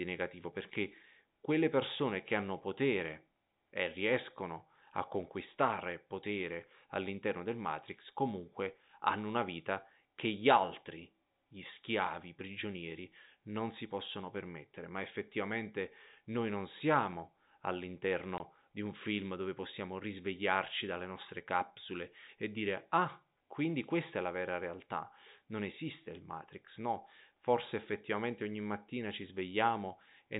negativo perché quelle persone che hanno potere e riescono a conquistare potere all'interno del Matrix comunque hanno una vita che gli altri, gli schiavi, i prigionieri, non si possono permettere, ma effettivamente noi non siamo all'interno di un film dove possiamo risvegliarci dalle nostre capsule e dire ah, quindi questa è la vera realtà, non esiste il Matrix, no, forse effettivamente ogni mattina ci svegliamo e